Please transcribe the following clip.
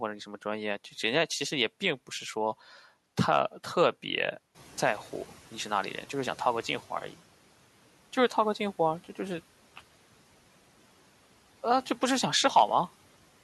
或者你什么专业啊？就人家其实也并不是说特特别在乎你是哪里人，就是想套个近乎而已，就是套个近乎啊，这就是啊，这不是想示好吗？